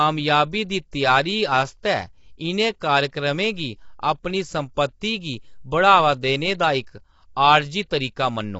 कामयाबी दी त्यारी आस्तै इʼनें कार्यक्रमें गी अपनी संपत्ती गी बढ़ावा देने दा इक आरजी तरीका मन्नो।